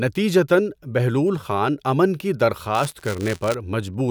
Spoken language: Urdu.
نتیجتاََ، بہلول خان امن کی درخواست کرنے پر مجبور